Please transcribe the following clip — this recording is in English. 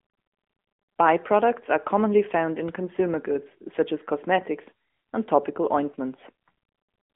By-products are commonly found in consumer goods such as cosmetics, and topical ointments.